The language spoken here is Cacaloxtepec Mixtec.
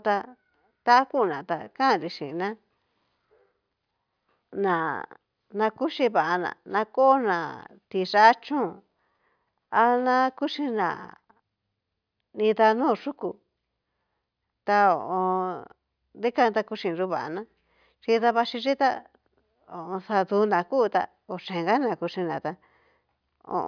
ta ta kuna na kanrí xhinna, na na kuxhi vana na kona tiyá chón, ana kuxhina nida nó yúku, ta ho o on. dikan ta kuxhi nruvaná, chí davaxhichí ta xaduna kú ta, ochengana kuxhina tá ho o